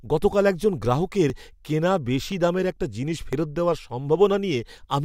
গতকাল একজন গ্রাহকের কেনা বেশি দামের একটা জিনিস ফেরত দেওয়ার সম্ভাবনা নিয়ে আমি